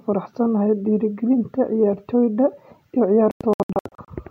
faraxsanahay dhiirrigelinta ciyaartoyda iyo ciyaartooda.